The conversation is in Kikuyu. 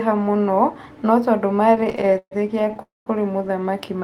mũno no tondũ marĩ etĩkia kurĩ mũthamaki